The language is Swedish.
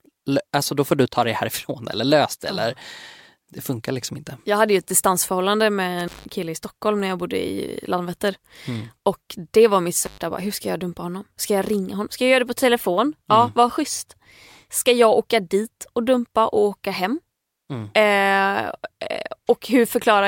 alltså då får du ta dig härifrån eller löst Eller, det funkar liksom inte. Jag hade ju ett distansförhållande med kille i Stockholm när jag bodde i Landvetter. Mm. Och det var mitt största, bara, hur ska jag dumpa honom? Ska jag ringa honom? Ska jag göra det på telefon? Ja, mm. vad schysst. Ska jag åka dit och dumpa och åka hem? Mm. Eh, och hur förklarar